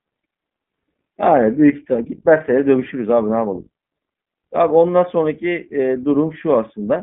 Yani büyük ihtimal gitmezse de dövüşürüz abi ne yapalım. Abi ondan sonraki e, durum şu aslında